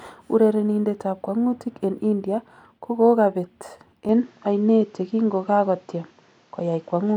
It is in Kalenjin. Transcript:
Urerenindet ab kwang'utik en India kokabeet en ayneet yekingokakotyem koyai kwang'utik